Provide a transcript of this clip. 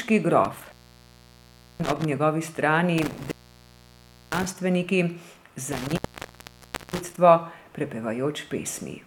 grof, njegovi strani dostojanstveniki, za ljudstvo, prepevajoč pesmi.